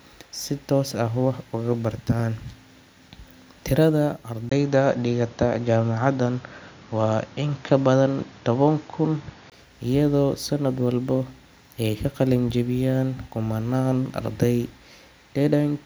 si toos ah wax ugu bartaan. Tirada ardayda dhigata jaamacaddan waa in ka badan toban kun, iyadoo sanad walba ay ka qalin-jabiyaan kumannaan arday. Dedan